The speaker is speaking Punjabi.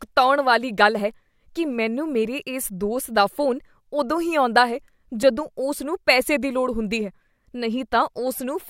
ਉਕਤਾਉਣ ਵਾਲੀ ਗੱਲ ਹੈ ਕੀ ਮੈਨੂੰ ਮੇਰੇ ਇਸ ਦੋਸਤ ਦਾ ਫ਼ੋਨ ਉਦੋਂ ਹੀ ਆਉਂਦਾ ਹੈ ਜਦੋਂ ਉਸ ਨੂੰ ਪੈਸੇ ਦੀ ਲੋੜ ਹੁੰਦੀ ਹੈ, ਨਹੀਂ ਤਾਂ ਉਸ ਨੂੰ